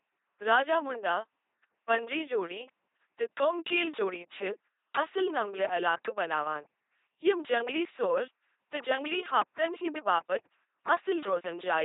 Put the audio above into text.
راجامُنڈہ، پنجی جوڑی، تہٕ کومکیل جوڑی چھِ اصل نمبلہِ علاقہٕ بناوان یِم جنگلی سوٗر تہٕ جنگلی ہاپتن ہٕنٛدِ باپتھ اصل روزن جایِہ